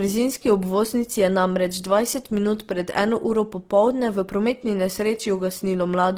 trzinski obvoznici je namreč dvajset minut pred eno uro popoldne v prometni nesreči ugasnilo mlado